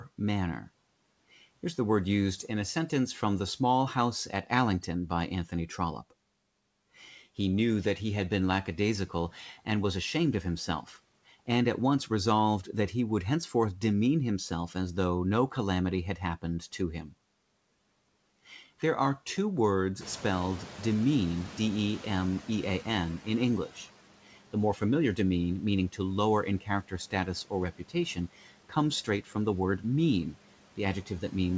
manner. Here's the word used in a sentence from The Small House at Allington by Anthony Trollope. He knew that he had been lackadaisical and was ashamed of himself, and at once resolved that he would henceforth demean himself as though no calamity had happened to him. There are two words spelled demean, D E M E A N, in English. The more familiar demean, meaning to lower in character, status, or reputation, comes straight from the word mean, the adjective that means